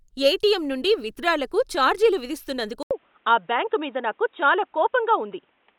ATM నుండి విత్డ్రాలకు ఛార్జీలు విధిస్తున్నందుకు ఆ బ్యాంకు మీద నాకు చాలా కోపంగా ఉంది.